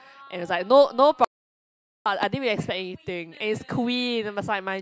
and was like no no I I didn't really expect anything and is Queen is like my